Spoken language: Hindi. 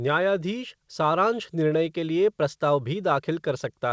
न्यायाधीश सारांश निर्णय के लिए प्रस्ताव भी दाखिल कर सकता